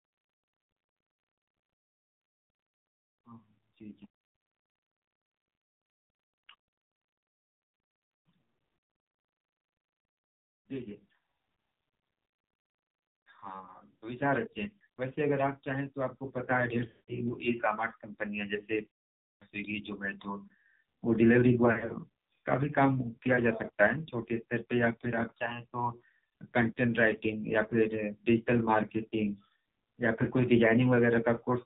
हाँ, जी जी जी जी हाँ विचार अच्छे हैं वैसे अगर आप चाहें तो आपको पता है ढेर वो ई कॉमर्स कंपनियां जैसे स्विगी जोमेटो वो डिलीवरी बॉय का भी काम किया जा सकता है छोटे स्तर पे या फिर आप चाहें तो कंटेंट राइटिंग या फिर डिजिटल मार्केटिंग या फिर कोई डिजाइनिंग वगैरह का कोर्स